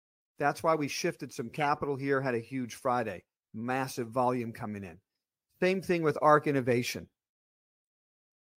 That's why we shifted some capital here, had a huge Friday, massive volume coming in. Same thing with ARK Innovation.